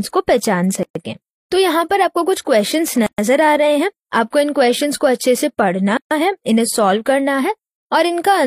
को पहचान सकें तो यहाँ पर आपको कुछ क्वेश्चन नजर आ रहे हैं आपको इन क्वेश्चन को अच्छे से पढ़ना है इन्हें सॉल्व करना है और इनका